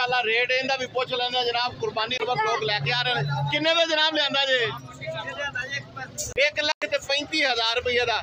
rate ਇਹਦਾ ਵੀ ਪੁੱਛ ਲੈਂਦੇ ਜਨਾਬ ਕੁਰਬਾਨੀ ਜਾਨਵਰ ਲੋਕ ਲੈ ਕੇ ਆ ਰਹੇ ਨੇ ਕਿੰਨੇ ਦੇ ਜਨਾਬ ਲਿਆਂਦਾ ਜੇ ਇੱਕ ਲੱਖ ਤੇ 35000 ਰੁਪਏ ਦਾ